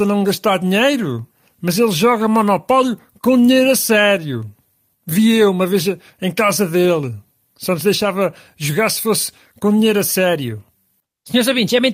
não gastar dinheiro, mas ele joga monopólio com dinheiro a sério. Vi eu uma vez em casa dele. Só nos deixava jogar se fosse com dinheiro a sério. Senhor ouvintes, é